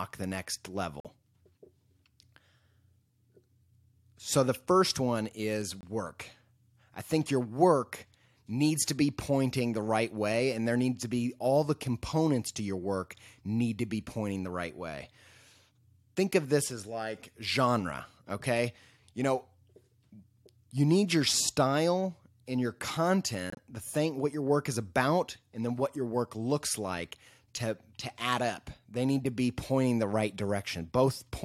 the next level. So the first one is work. I think your work needs to be pointing the right way and there needs to be all the components to your work need to be pointing the right way think of this as like genre, okay? You know, you need your style and your content, the thing what your work is about and then what your work looks like to to add up. They need to be pointing the right direction, both